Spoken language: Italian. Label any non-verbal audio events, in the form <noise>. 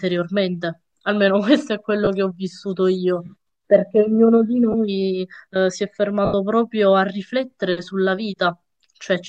interiormente, almeno <laughs> questo è quello che ho vissuto io. Perché ognuno di noi eh, si è fermato proprio a riflettere sulla vita, cioè ci